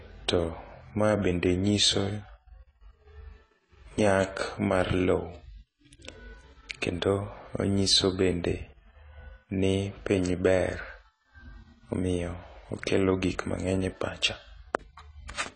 To ma bende nyiso nyak mar lowo kendo onyiso bende ni piny ber omiyo okelo gik mang'eny e pacha.